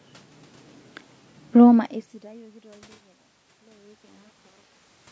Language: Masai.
Roma esitayioki toldeketa 'loyekenyi' tialo Antony